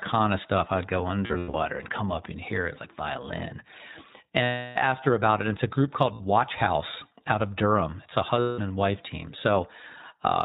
Americana stuff. I'd go under the water and come up and hear it. It's like violin. And asked her about it. It's a group called Watchhouse out of Durham. It's a husband and wife team. So uh,